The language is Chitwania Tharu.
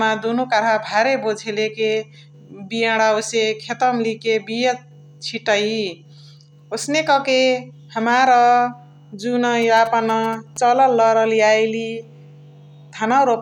दुनु करहा भारे भोजे लेके बियणावसे खेतवमा लिगके बिय छिटइ । ओसने कके हमार जुन यापन चलाल लरल याइली धनवा